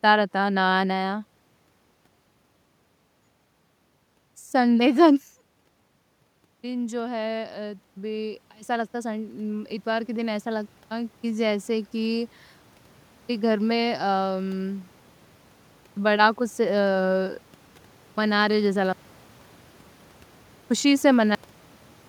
آتا رہتا نیا نیا۔ سنڈے دن اتوار کے دن ایسا لگتا ہے۔ جیسے کہ ایک گھر میں بڑا کچھ منا رہے ہیں خوشی سے